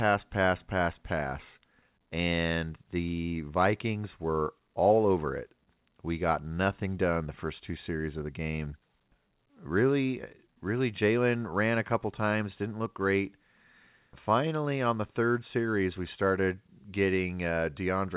pass, pass, pass, pass, and the Vikings were all over it. We got nothing done the first two series of the game. Really, really, Jalen ran a couple times, didn't look great. Finally, on the third series, we started getting uh, DeAndre